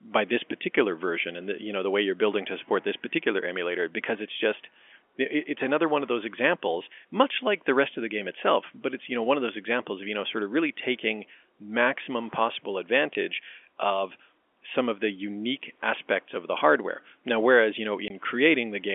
by this particular version and the, you know, the way you're building to support this particular emulator because it's just, it's another one of those examples, much like the rest of the game itself, but it's, you know, one of those examples of, you know, sort of really taking maximum possible advantage of, some of the unique aspects of the hardware. Now, whereas, you know, in creating the